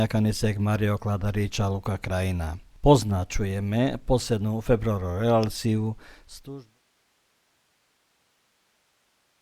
Kanisek, Mario Kladarič a Luka Krajina. Poznačujeme poslednú februárovú reláciu s túžbou po počasí. Tešíme sa, že je